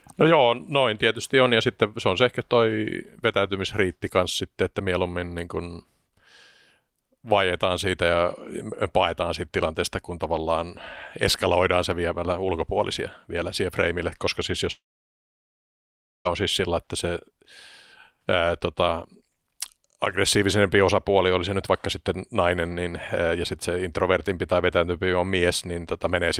No joo, noin tietysti on. Ja sitten se on se ehkä toi vetäytymisriitti kanssa sitten, että mieluummin niin kuin vaietaan siitä ja paetaan siitä tilanteesta, kun tavallaan eskaloidaan se vielä ulkopuolisia vielä siihen freimille, koska siis jos on siis sillä, että se ää, tota, aggressiivisempi osapuoli, oli se nyt vaikka sitten nainen, niin, ja sitten se introvertimpi tai vetäytympi on mies, niin tota, menee